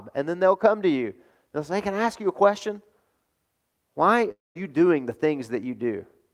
And then they'll come to you. They'll say, Can I ask you a question? Why you doing the things that you do?